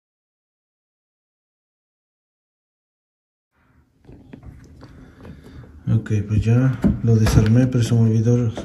Ok, pues ya lo desarmé, pero se me olvidó